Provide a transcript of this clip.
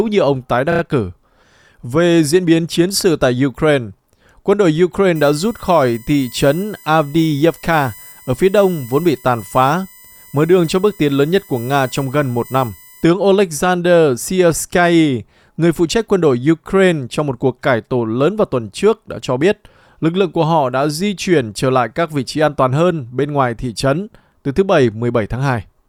như ông tái đắc cử. Về diễn biến chiến sự tại Ukraine, quân đội Ukraine đã rút khỏi thị trấn Avdiivka ở phía đông vốn bị tàn phá, mở đường cho bước tiến lớn nhất của Nga trong gần một năm. Tướng Alexander Siersky, người phụ trách quân đội Ukraine trong một cuộc cải tổ lớn vào tuần trước đã cho biết lực lượng của họ đã di chuyển trở lại các vị trí an toàn hơn bên ngoài thị trấn từ thứ Bảy 17 tháng 2.